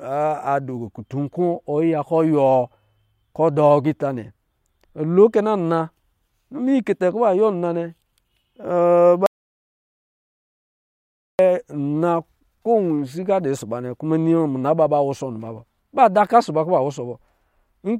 adɔ̄ kutu kɔ̄ yiwɔ kɔ̄ dɔ̄ agita nnɛ lo kɛ na nna minyɛ ikɛjɛ kɔ̄ ba yiwɔ nna nnɛ, ba nna ko wisi kɔ̄ adɔ̄ ɔsɔ̄ ba nnɛ, kuma muna ba ba wɔsɔ niba bɔ. Ba da oka ɔsɔ̄ ba kɔ̄ ba wusɔ bɔ.